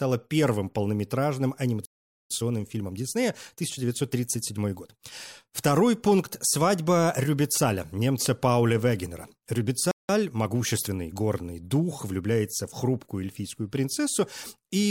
стала первым полнометражным анимационным фильмом Диснея 1916 1937 год. Второй пункт – свадьба Рюбицаля, немца Пауля Вегенера. Рюбицаль, могущественный горный дух, влюбляется в хрупкую эльфийскую принцессу и,